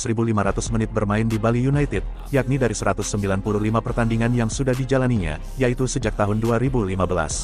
16.500 menit bermain di Bali United, yakni dari 195 pertandingan yang sudah dijalaninya, yaitu sejak tahun 2015.